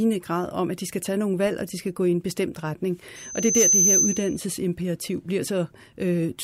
grad om, at de skal tage nogle valg, og de skal gå i en bestemt retning. Og det er der, det her uddannelsesimperativ bliver så øh,